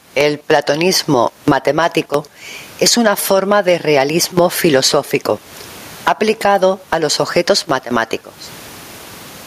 El platonismo matemático es una forma de realismo filosófico, aplicado a los objetos matemáticos.